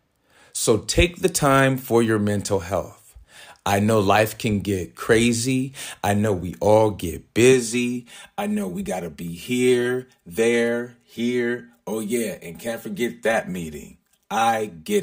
So take the time for your mental health. I know life can get crazy. I know we all get busy. I know we got to be here, there, here. Oh, yeah, and can't forget that meeting. I get